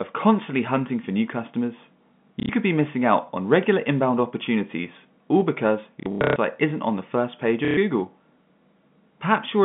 of constantly hunting for new customers? You could be missing out on regular inbound opportunities all because your website isn't on the first page Google. Perhaps you're